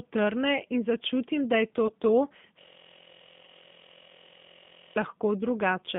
utrne in začutim, da je to to, lahko drugače.